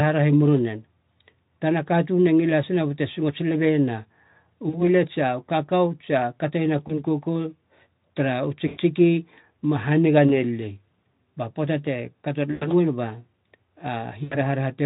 raharaha i muri nen. Tana katuun e ngil hasina bate songots lebeiena uile tsia kakau tsia kateiena kokou tara u tsiktsiki ma haniga nellei ba poata te kato noen ba a hia rarara te